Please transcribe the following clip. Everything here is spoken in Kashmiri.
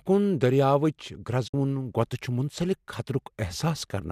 كُن درِیاوٕچ گرزونۍ گٕتھ چھِ مُنسلک خطرُک احساس